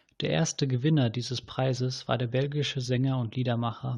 Der erste Gewinner dieses Preises war der belgische Sänger und Liedermacher